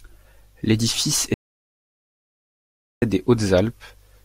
L'édifice est des Hautes-Alpes,